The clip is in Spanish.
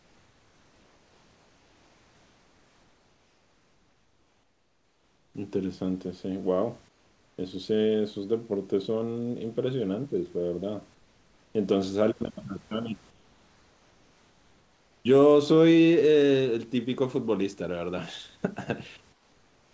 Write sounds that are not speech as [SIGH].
Interesante, sí. Wow. Esos, eh, esos deportes son impresionantes, la verdad. Entonces, al- yo soy eh, el típico futbolista, la verdad. [LAUGHS]